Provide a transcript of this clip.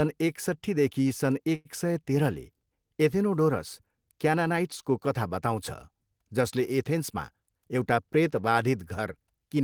एकसट्ठीदेखि सन् एक सय तेह्रले एथेनोडोरस क्यानानाइट्सको कथा बताउँछ, जसले एथेन्समा एउटा प्रेतवाधित घर